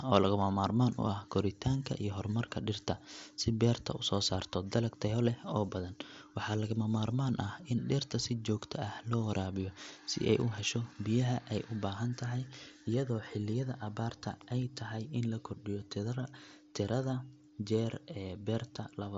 oo lagama maarmaan u ah koritaanka iyo horumarka dhirta si beerta u soo saarto dalag tayo leh oo badan waxaa lagama maarmaan ah in dhirta si joogto ah loo waraabiyo si ay u hesho biyaha ay u baahan tahay iyadoo xilliyada abaarta ay tahay in la kordhiyo tirada jeer ee beerta la